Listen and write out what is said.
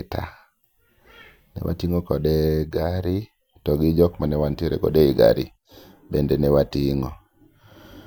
Mbita. Ne wating'o kode gari to gi jok mane wantiere godo ei gari bende ne wating'o.